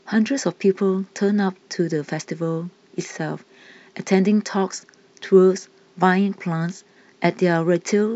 hundreds of people turned up to the festival itself attending talks tours buying plants at their retail